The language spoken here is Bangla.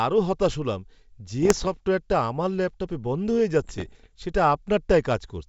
আরও হতাশ হলাম যে সফ্টওয়্যারটা আমার ল্যাপটপে বন্ধ হয়ে যাচ্ছে, সেটা আপনারটায় কাজ করছে।